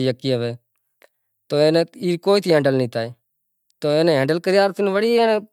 زائے گاڈی کرے مطلب امیں موٹر سینکل ماتھے زایاں امارے گوٹھ میں ساریو گادی کرتو بدہا